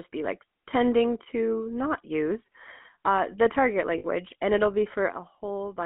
just be like tending to not use uh, the target language, and it'll be for a whole bunch